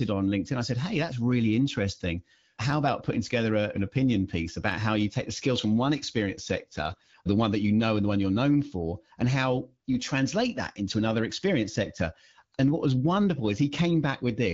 on LinkedIn. I said, hey, that's really interesting. How about putting together a, an opinion piece about how you take the skills from one experience sector, the one that you know and the one you're known for, and how you translate that into another experience sector? And what was wonderful is he came back with